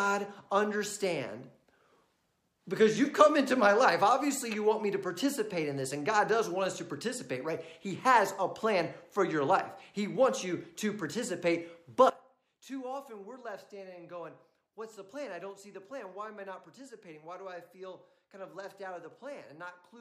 God, understand because you've come into my life. Obviously, you want me to participate in this, and God does want us to participate, right? He has a plan for your life. He wants you to participate, but too often we're left standing and going, What's the plan? I don't see the plan. Why am I not participating? Why do I feel kind of left out of the plan and not clued